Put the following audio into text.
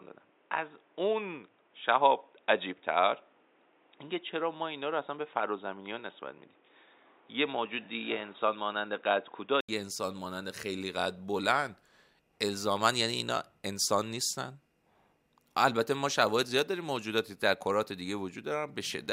دادن از اون شهاب عجیبتر اینکه چرا ما اینا رو اصلا به فرازمینی ها نسبت میدیم یه موجودی یه انسان مانند قد کودا یه انسان مانند خیلی قد بلند الزامن یعنی اینا انسان نیستن البته ما شواهد زیاد داریم موجوداتی در کرات دیگه وجود دارن به شدت